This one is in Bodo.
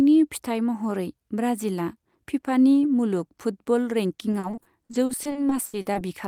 फिथाइ महरै ब्राजिलआ फीफानि मुलुग फुटबल रेंकिंआव जौसिन मासि दाबि